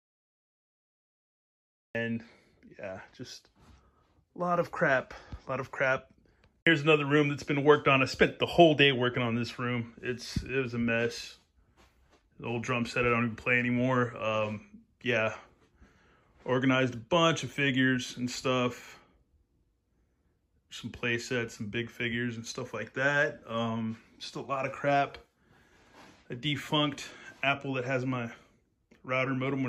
dolls, And yeah, just a lot of crap, a lot of crap. Here's another room that's been worked on. I spent the whole day working on this room. It's It was a mess. The old drum set I don't even play anymore. Um, yeah, organized a bunch of figures and stuff. Some play sets some big figures and stuff like that. Um, just a lot of crap. A defunct Apple that has my router modem,